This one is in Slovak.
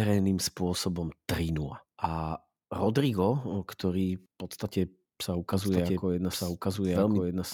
spôsobom 3-0. A Rodrigo, ktorý v podstate sa ukazuje ako jedna z veľmi